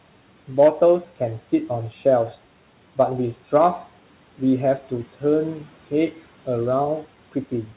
bottles can sit on shelves but with draft we have to turn kegs around quickly